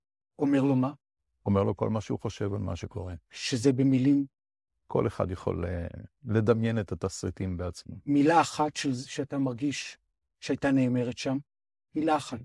אומר לו מה? אומר לו כל מה שהוא חושב על מה שקורה. שזה במילים? כל אחד יכול אה, לדמיין את התסריטים בעצמו. מילה אחת של, שאתה מרגיש שהייתה נאמרת שם? מילה אחת.